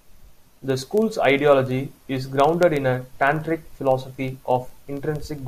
The school's ideology is "grounded in a Tantric philosophy of intrinsic